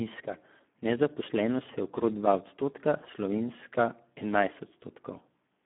nizka, nezaposlenost je okrog dva odstotka, slovenska enajst odstotkov.